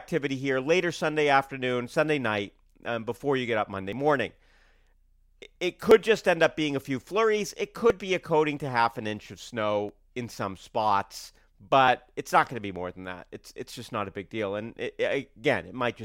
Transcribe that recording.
activity here later Sunday afternoon, Sunday night, um, before you get up Monday morning. It could just end up being a few flurries. It could be a coating to half an inch of snow in some spots but it's not going to be more than that. It's it's just not a big deal. And it, it, again, it might just